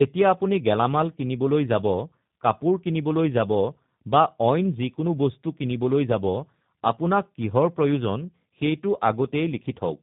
যেতিয়া আপুনি গেলামাল কিনিবলৈ যাব, কাপোৰ কিনিবলৈ যাব বা অইন যিকোনো বস্তু কিনিবলৈ যাব, আপোনাক কিহৰ প্ৰয়োজন সেইটো আগতেই লিখি থওক।